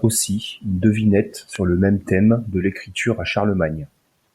aussi une devinette sur le même thème de l'écriture à Charlemagne.